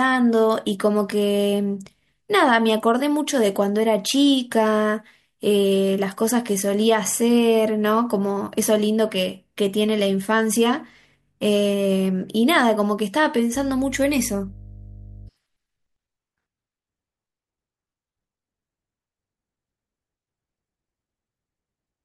pensando y como que nada, me acordé mucho de cuando era chica, eh, las cosas que solía hacer, ¿no? Como eso lindo que, que tiene la infancia. eh, y nada, como que estaba pensando mucho en eso.